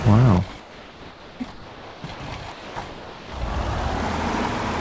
Wow.